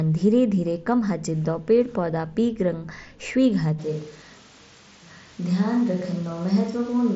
धीरे धीरे कम हाचिद, पेड़पौधे पीग रंग शवीग हाचिद। ध्यान रखेन्नौ महत्वपूर्ण